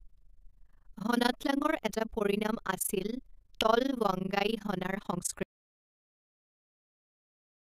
হনাটলাঙৰ এটা পৰিণাম আছিল তলৱংগাইহনাৰ সংস্কৃতি,